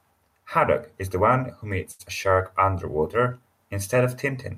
Haddock is the one who meets a shark underwater instead of Tintin.